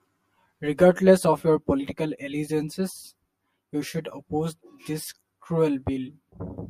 Regardless of your political allegiances, you should oppose this cruel bill.